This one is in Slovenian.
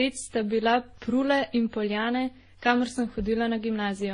sta bila Prule in Poljane, kamor sem hodila na gimnazijo.